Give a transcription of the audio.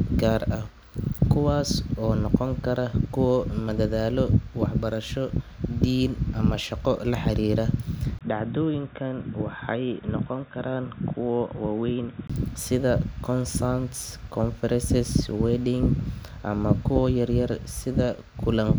gaar ah, kuwaas oo noqon kara kuwo madadaalo, waxbarasho, diin, ama shaqo la xiriira. Dhacdooyinka waxay noqon karaan kuwo waaweyn sida concerts, conferences, weddings, ama kuwo yaryar sida kulan